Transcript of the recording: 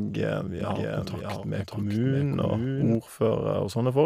vi har kontakt med kommunen og ordførere og sånne